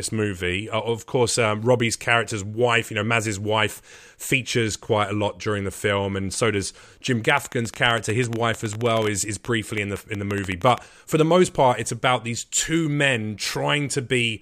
this movie. Uh, of course, um, Robbie's character's wife, you know, Maz's wife, features quite a lot during the film, and so does Jim Gaffigan's character. His wife as well is is briefly in the in the movie, but for the most part, it's about these two men trying to be